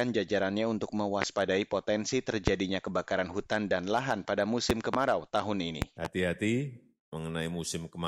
jajarannya untuk mewaspadai potensi terjadinya kebakaran hutan dan lahan pada musim kemarau tahun ini. Hati-hati mengenai musim